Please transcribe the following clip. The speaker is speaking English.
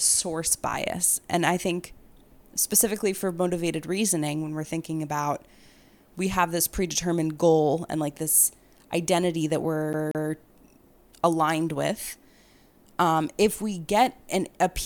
source bias. And I think specifically for motivated reasoning, when we're thinking about we have this predetermined goal and like this identity that we're aligned with. Um, if we get an, a piece